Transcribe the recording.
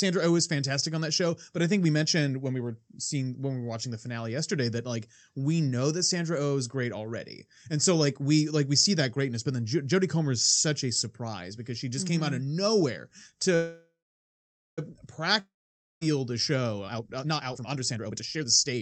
Sandra Oh is fantastic on that show. But I think we mentioned when we were seeing when we were watching the finale yesterday that like we know that Sandra Oh is great already, and so like we like we see that greatness. But then jo- Jodie Comer is such a surprise because she just mm-hmm. came out mm-hmm. of nowhere to practically steal the show out, uh, not out from under Sandra Oh, but to share the stage